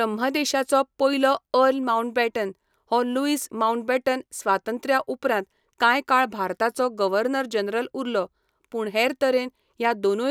ब्रह्मदेशाचो पयलो earl Mountbatten हो Louis Mountbatten स्वातंत्र्या उपरांत कांय काळ भारताचो गव्हर्नर जनरल उरलो, पूण हेर तरेन ह्या दोनूय